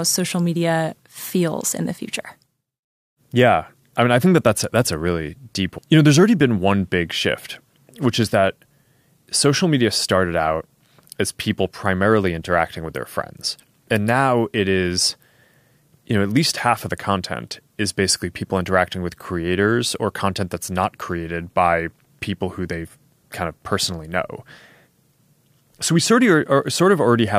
social media feels in the future? Yeah. I mean, I think that that's a, that's a really deep. You know, there's already been one big shift, which is that social media started out as people primarily interacting with their friends. And now it is you know, at least half of the content is basically people interacting with creators or content that's not created by people who they kind of personally know. So we sort of, are, uh, sort of already have